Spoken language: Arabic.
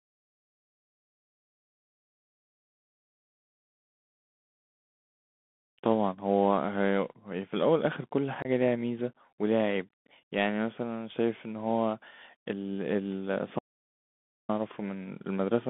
طبعا هو هي هي في الاول والاخر كل حاجه ليها ميزه وليها عيب يعني مثلا شايف ان هو ال ال صاحبي اعرفه من المدرسه